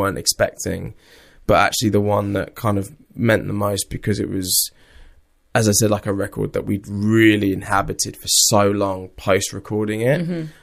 weren't expecting but actually the one that kind of meant the most because it was as I said, like a record that we'd really inhabited for so long post recording it mm-hmm.